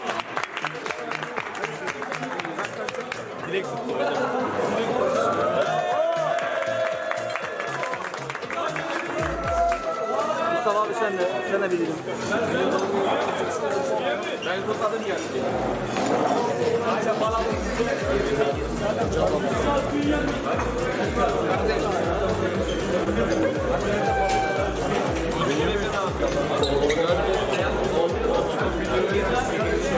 Direkt tuttum hocam. Mustafa abi sen de, sen de bilirsin. Ben kutladım geldi.